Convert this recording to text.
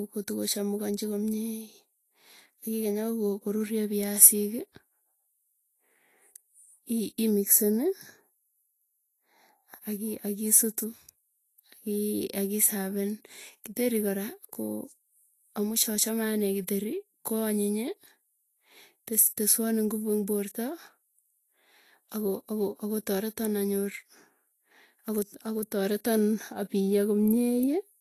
kotoko chamukanchi komie, akikeny akoi koruryo viasiki, i i mixen ii aki akisutu. Akiserven kitheri kora, koo amuu chachamee githeri koo anyiny tes teswan inguvu ing porta. Ako ako akotoreton anyor akot, akotaretan apiyo komieiyi.